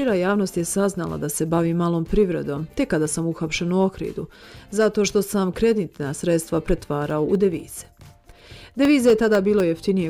šira javnost je saznala da se bavi malom privredom, te kada sam uhapšen u okridu, zato što sam kreditna sredstva pretvarao u devize. Devize je tada bilo jeftinije